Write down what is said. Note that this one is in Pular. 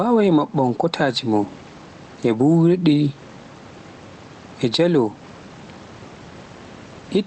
mbawai maɓɓon kwataaji mon e buwirdi, e jelo,